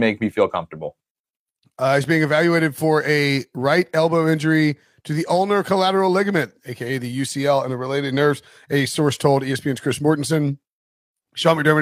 make me feel comfortable. Uh, he's being evaluated for a right elbow injury to the ulnar collateral ligament, aka the UCL, and the related nerves. A source told ESPN's Chris Mortensen. Sean McDermott